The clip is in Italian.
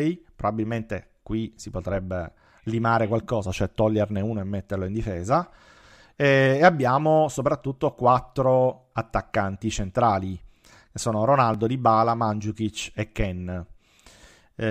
Probabilmente qui si potrebbe limare qualcosa, cioè toglierne uno e metterlo in difesa. E abbiamo soprattutto quattro attaccanti centrali, che sono Ronaldo, Dybala, Mandzukic e Ken.